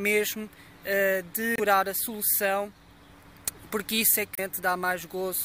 mesmo uh, de procurar a solução, porque isso é que realmente dá mais gozo